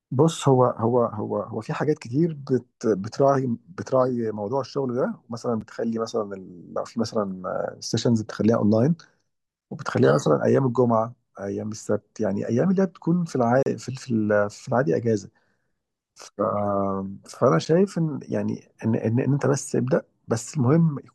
بص هو هو هو هو في حاجات كتير بت بتراعي بتراعي موضوع الشغل ده مثلا بتخلي مثلا ال- لو في مثلا سيشنز بتخليها اونلاين وبتخليها مثلا ايام الجمعه ايام السبت يعني ايام اللي هي بتكون في الع... في في ال- في العادي اجازه ف... فانا شايف ان يعني ان ان, إن انت بس ابدا بس المهم يكون